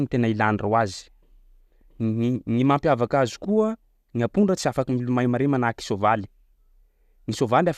tena ilandreo azy, n- ny ny mampiavaka azy koa ny ampondra tsy afaky milomay mare manahaky soavaly, ny soavaly